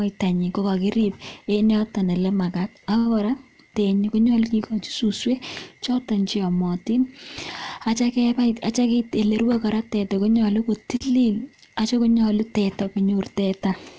komoitanyin kogakrib en yoton ele magat ak koraa tenyi konyolu kigochi suswek choton che yomotin ak kityo kebai. Ele rwe kora teta konyolu ko tilil ak kityo konyulo konyor tetat